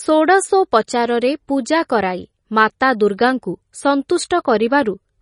ଷୋଡ଼ଶୋପଚାରରେ ପୂଜା କରାଇ ମାତା ଦୁର୍ଗାଙ୍କୁ ସନ୍ତୁଷ୍ଟ କରିବାରୁ